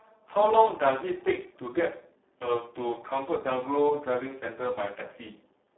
how long does it take to get a to ComfortDelGro Driving Centre by taxi